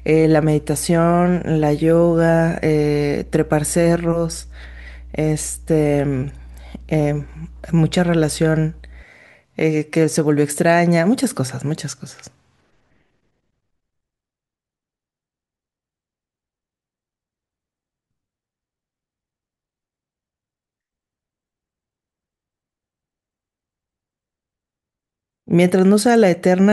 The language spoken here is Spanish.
eh, la meditación, la yoga, eh, trepar cerros, este, mm, eh, mucha relación eh, que se volvió extraña, muchas cosas, muchas cosas. Mientras no sea la eterna,